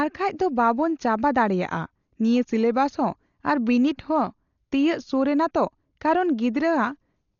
ᱟᱨᱠᱷᱟᱡ ᱫᱚ ᱵᱟᱵᱚᱱ ᱪᱟᱵᱟ ᱫᱟᱲᱮᱭᱟᱜᱼᱟ ᱱᱤᱭᱟᱹ ᱥᱮᱞᱮᱵᱟᱥ ᱦᱚᱸ ᱟᱨ ᱵᱤᱱᱤᱰ ᱦᱚᱸ ᱛᱤᱭᱟᱹᱜ ᱥᱩᱨ ᱱᱟᱛᱚ ᱠᱟᱨᱚᱱ ᱜᱤᱰᱽᱨᱟᱹ ᱟᱜ